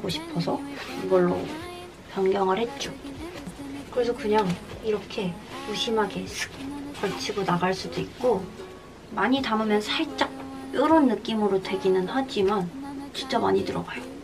싶어서 이걸로 변경을 했죠. 그래서 그냥 이렇게 무심하게 슥 걸치고 나갈 수도 있고 많이 담으면 살짝 이런 느낌으로 되기는 하지만 진짜 많이 들어가요.